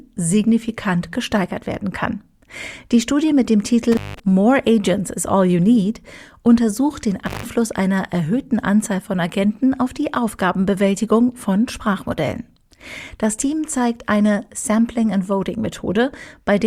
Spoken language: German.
signifikant gesteigert werden kann. Die Studie mit dem Titel More Agents is All You Need untersucht den Einfluss einer erhöhten Anzahl von Agenten auf die Aufgabenbewältigung von Sprachmodellen. Das Team zeigt eine Sampling and Voting Methode, bei